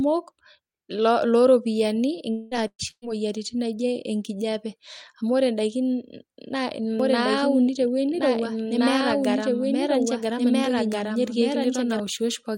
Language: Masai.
loropiyiani arishie moyiaritin naijo enkijape. Amu ore daikin nauni tewoi nirowua, nemeeta gharama. Meeta nche gharama nintoki ainyang'unye irkeek liton awoshwosh pooki